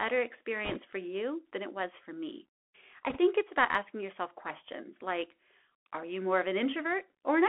better experience for you than it was for me. I think it's about asking yourself questions like Are you more of an introvert or an